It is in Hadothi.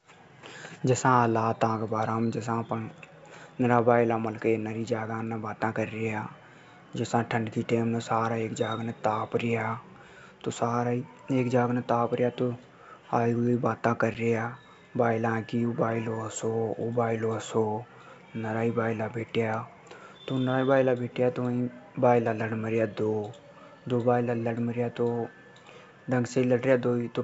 जसा हालात के बारा में मलके भायला बात कर्र्या । जसा ठंड की टेम ने नरा मलके एक जाग ने तापर्या। आली उली बाता कर्र्या। भायला की ऊ भायलो असो ऊ असो। नरा भायला बैठ्या तो भायला लड़ गया दो। ढंग से ही लड़र्या दोई। तो